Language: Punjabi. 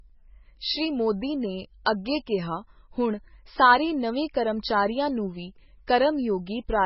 ਸ਼੍ਰੀ ਮੋਦੀ ਨੇ ਅੱਗੇ ਕਿਹਾ, ਹੁਣ, ਸਾਰੇ ਨਵੇਂ ਕਰਮਚਾਰੀਆਂ ਨੂੰ ਵੀ ਕਰਮਯੋਗੀ